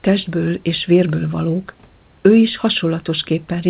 testből és vérből valók, ő is hasonlatosképpen